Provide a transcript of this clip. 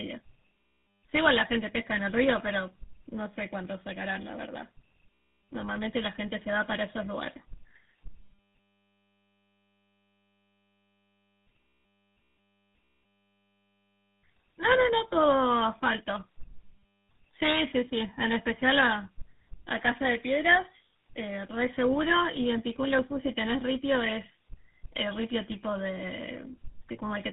media. Sí, igual la gente pesca en el río, pero no sé cuántos sacarán, la verdad. Normalmente la gente se va para esos lugares. No, no, no, todo asfalto. Sí, sí, sí. En especial a, a Casa de Piedras, eh, re seguro. Y en Picún Leufu, si tenés ripio, es el ripio tipo de... que como el que